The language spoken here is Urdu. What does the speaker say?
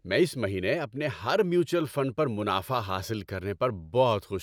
میں اس مہینے اپنے ہر میوچوئل فنڈ پر منافع حاصل کرنے پر بہت خوش